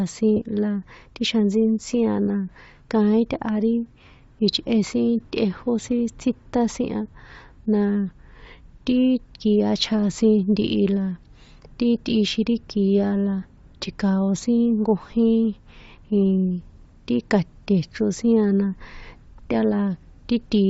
chjasin la ti xjantsíntsí a na kaín táha ri ichꞌe sin tꞌejó sin tsíṭán sin a, naaa, ti- i, kia chjasin ntihi la ti tꞌixin ti kia la, tji̱ka̱o sin nkojín i- i, ti ka̱te̱ chro sin a na, tála ti tië